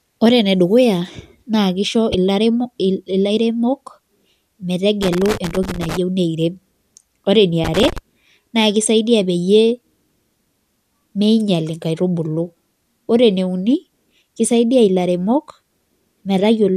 Ore ene dukuya naa kisho ilaremok metegelu entoki nayieu neirem. ore eniare. naa kisaidia peyie, neing'ial inkaitubulu. ore ene uni. kisaidia ilaremok, metayiolo